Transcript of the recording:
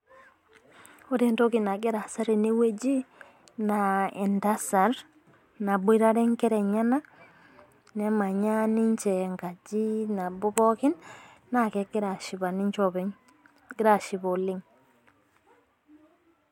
Ore entoki nagira aasa tenewueji, naa entasat naboitare inkera enyanak, nemanya ninche nabo pookin, na kegira ashipa ninche openy. Kegirai ashipa oleng.